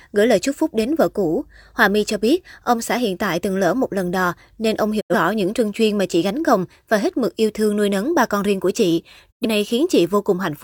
gửi lời chúc phúc đến vợ cũ. Hòa My cho biết, ông xã hiện tại từng lỡ một lần đò, nên ông hiểu rõ những trưng chuyên mà chị gánh gồng và hết mực yêu thương nuôi nấng ba con riêng của chị. này khiến chị vô cùng hạnh